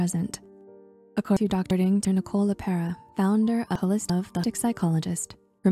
present. According to Dr. Nicole LePera, founder of The Holistic Psychologist,